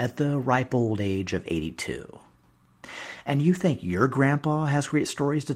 at the ripe old age of 82. And you think your grandpa has great stories to